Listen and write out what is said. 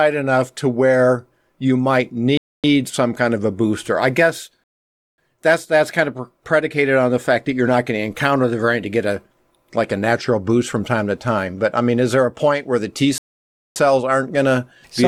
enough to where you might need some kind of a booster. I guess that's that's kind of predicated on the fact that you're not going to encounter the variant to get a like a natural boost from time to time. But I mean, is there a point where the T cells aren't going to be so, up to the